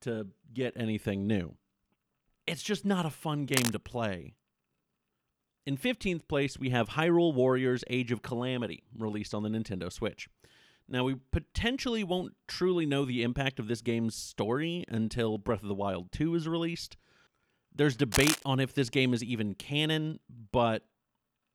to get anything new. It's just not a fun game to play. In 15th place, we have Hyrule Warriors Age of Calamity, released on the Nintendo Switch. Now, we potentially won't truly know the impact of this game's story until Breath of the Wild 2 is released. There's debate on if this game is even canon, but